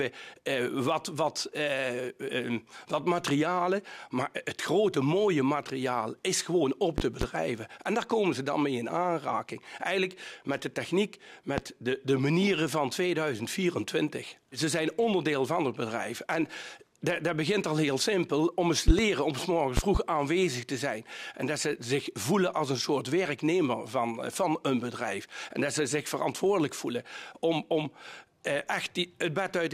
eh, wat, wat, eh, ehm, wat materialen. Maar het grote mooie materiaal is gewoon op de bedrijven. En daar komen ze dan mee in aanraking. Eigenlijk met de techniek, met de, de manieren van 2024. Ze zijn onderdeel van het bedrijf. En dat, dat, begint al heel simpel, om eens leren om s morgens vroeg aanwezig te zijn. En dat ze zich voelen als een soort werknemer van, eh, van een bedrijf. En dat ze zich verantwoordelijk voelen om, om eh, echt het bed uit te